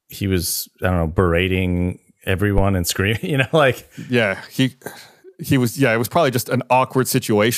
he was, I don't know, berating everyone and screaming. You know, like yeah, he he was. Yeah, it was probably just an awkward situation